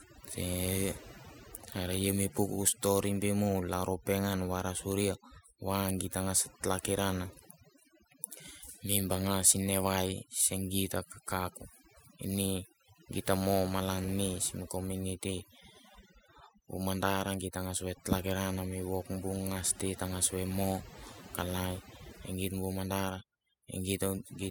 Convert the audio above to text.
Tse ee are ia mi puk stori mo u lalro pengan varasuria va gi ta ngas t'lakiran mi banga sinavai se git ta kakauk. Ini git ta mo malan ni sim kominiti, bu mandar git tangas ve t'lakiran mi wok bung ngas te tangas ve mo kalai, e geit bu mandar, e gito gito